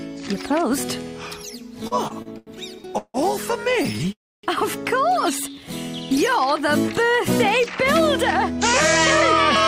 Your post. What? All for me? Of course! You're the birthday builder! Hey!